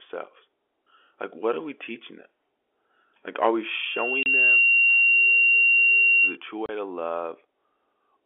ourselves? Like, what are we teaching them? Like, are we showing them the true way to live, the true way to love,